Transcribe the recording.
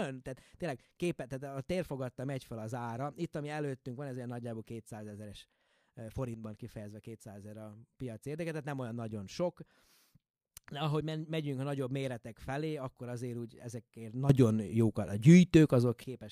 nagyon, tehát tényleg képet, tehát a térfogatta megy fel az ára. Itt, ami előttünk van, ez ilyen nagyjából 200 ezeres Eh, forintban kifejezve 200 ezer a piaci érdeke, tehát nem olyan nagyon sok, de ahogy megyünk a nagyobb méretek felé, akkor azért úgy ezekért nagyon jók a gyűjtők, azok képesek